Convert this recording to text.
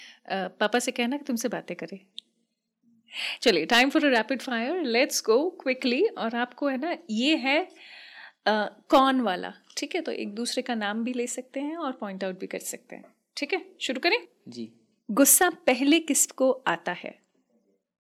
uh, पापा से कहना कि तुमसे बातें करें चलिए time for a rapid fire let's go quickly और आपको है ना ये है uh, कौन वाला ठीक है तो एक दूसरे का नाम भी ले सकते हैं और पॉइंट आउट भी कर सकते हैं ठीक है शुरू करें जी गुस्सा पहले किसको आता है